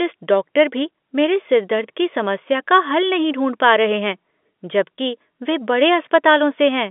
Doctor भी मेरे सिरदर्द की समस्या का हल नहीं ढूंढ पा रहे हैं, जबकि वे बड़े अस्पतालों से हैं।